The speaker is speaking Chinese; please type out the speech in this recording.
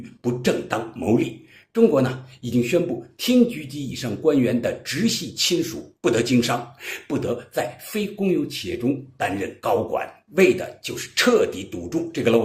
不正当谋利。中国呢，已经宣布厅局级以上官员的直系亲属不得经商，不得在非公有企业中担任高管，为的就是彻底堵住这个漏